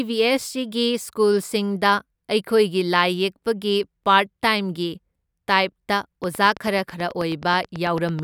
B S ꯁꯤꯒꯤ ꯁ꯭ꯀꯨꯜꯁꯤꯡꯗ ꯑꯩꯈꯣꯏꯒꯤ ꯂꯥꯏ ꯌꯦꯛꯄꯒꯤ ꯄꯥꯔꯠ ꯇꯥꯏꯝꯒꯤ ꯇꯥꯏꯞꯇ ꯑꯣꯖꯥ ꯈꯔ ꯈꯔ ꯑꯣꯏꯕ ꯌꯥꯎꯔꯝꯃꯤ꯫